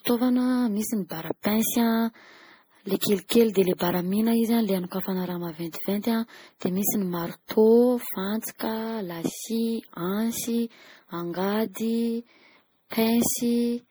fitaovana: misy ny barapinsa, le kelikely de le baramina izy le anokafagna raha maventiventy a, de misy ny maritô, fantsika, lasy, ansy, angady, pinsy,